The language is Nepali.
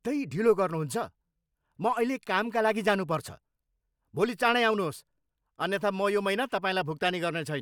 ढिलो गर्नुहुन्छ? म अहिले कामका लागि जानु पर्छ! भोलि चाँडै आउनुहोस् अन्यथा म यो महिना तपाईँलाई भुक्तानी गर्नेछैन।